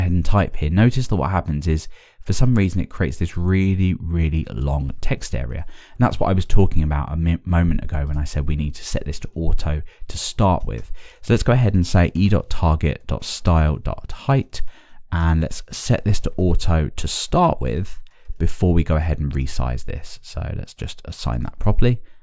ahead and type here, notice that what happens is for some reason it creates this really, really long text area. And that's what I was talking about a moment ago when I said we need to set this to auto to start with. So let's go ahead and say e.target.style.height and let's set this to auto to start with before we go ahead and resize this. So let's just assign that properly